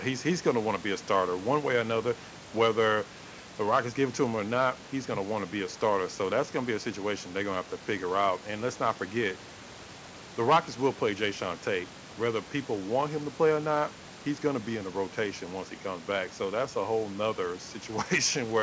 he's he's going to want to be a starter one way or another, whether the Rockets give it to him or not. He's going to want to be a starter, so that's going to be a situation they're going to have to figure out. And let's not forget, the Rockets will play Jae'Sean Tate. Whether people want him to play or not, he's going to be in the rotation once he comes back. So that's a whole nother situation